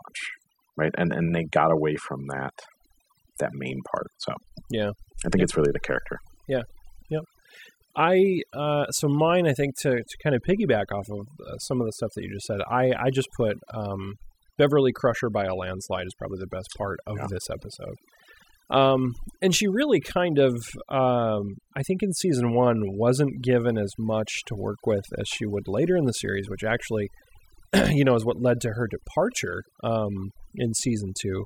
much right? And and they got away from that that main part. So yeah, I think yep. it's really the character. Yeah. Yep. I uh, so mine I think to, to kind of piggyback off of uh, some of the stuff that you just said I I just put um, Beverly Crusher by a landslide is probably the best part of yeah. this episode. Um, and she really kind of, um, I think in season one, wasn't given as much to work with as she would later in the series, which actually, you know, is what led to her departure. Um, in season two.